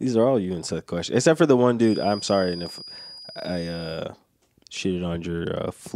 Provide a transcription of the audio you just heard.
these are all you and Seth questions, except for the one dude. I'm sorry, and if I uh, shitted on your uh,